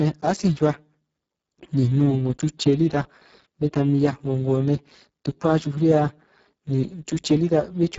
nej atsij chuhua ni nun 'ngo chuche lí ta, bé ta min 'hiaj 'ngo 'ngo nej tukua chuj ri'hia ni chuche lí ta, bé chuhua